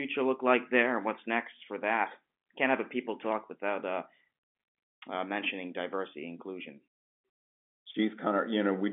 future look like there, and what's next for that? Can't have a people talk without uh, uh, mentioning diversity, inclusion. Geez, Connor, you know we